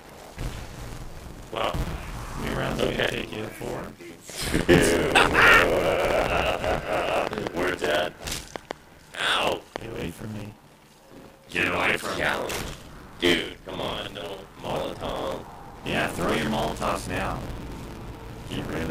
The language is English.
Wow. How many rounds okay. are gonna take you? Four. We're dead. Ow! Get away from me. Get away from challenge. me. Challenge. Dude, come on though. Molotov. What? Yeah, throw your Molotovs now. Get rid of